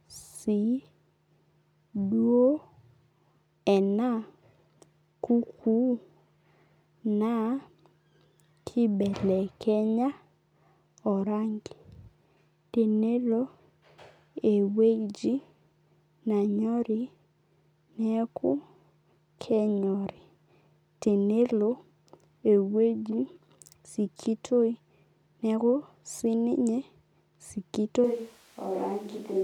sii duo enaa kukuu naa kibelekenya oranki tenelo eweji nanyorii neeku kenyori. Tenelo eweji sikitoi neeku sii ninye sikitoi oranki lenye.